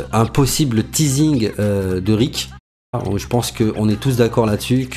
un possible teasing euh, de Rick. je pense qu'on est tous d'accord là-dessus,